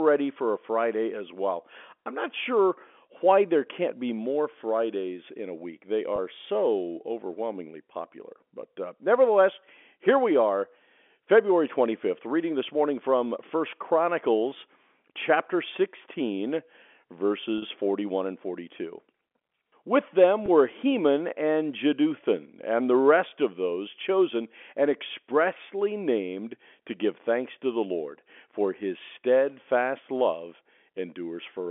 ready for a Friday as well. I'm not sure why there can't be more Fridays in a week. They are so overwhelmingly popular. But uh, nevertheless, here we are, February 25th, reading this morning from First Chronicles chapter 16, verses 41 and 42. With them were Heman and Jeduthun, and the rest of those chosen and expressly named to give thanks to the Lord, for his steadfast love endures